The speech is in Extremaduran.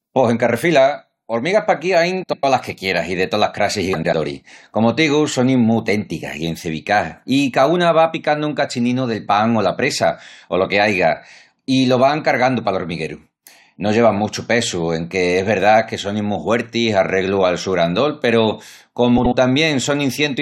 Pos en carrefila. Hormigas paquí ain tolas que quieras i de tolas crassis i grandoris. Como t'igu, sonin mu téntigas i encevicás, i caúna va picandu un cachininu del pan o la presa, o lo que aiga, i lo van cargandu pal hormigueru. No llevan muchu pesu enque es verdá que sonin mu huertis arreglu al su grandol, peru comu tamién sonin cientu